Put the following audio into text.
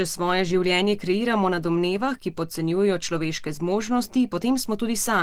Če svoje življenje kreiramo na domnevah, ki podcenjujejo človeške zmožnosti, potem smo tudi sami